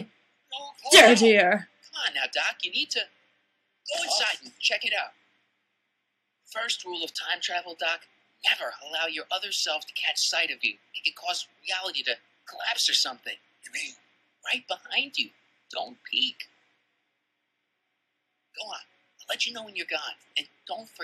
uh, dirtier. Come on now, Doc, you need to go inside and check it out. First rule of time travel, Doc never allow your other self to catch sight of you. It could cause reality to collapse or something. You mean? Right behind you. Don't peek. Go on. I'll let you know when you're gone. And don't